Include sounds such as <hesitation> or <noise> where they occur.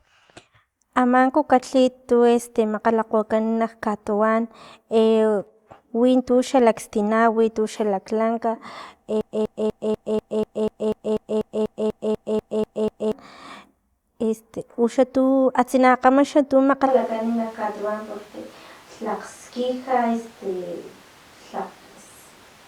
Ama kikalhit tu este makgalakgokan nak katuwan <hesitation> wintu xalakstina wi tu xalaklank, este uxa tu atsina kgama xatu makgalakan nak katuwan porque tlakgsij, este tlakgs